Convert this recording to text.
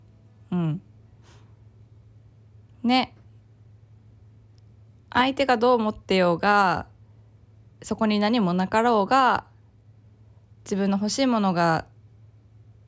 うん。ね。相手がどう思ってようがそこに何もなかろうが自分の欲しいものが